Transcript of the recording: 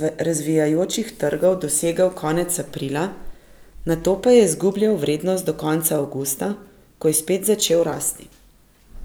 razvijajočih trgov dosegel konec aprila, nato pa je izgubljal vrednost do konca avgusta, ko je spet začel rasti.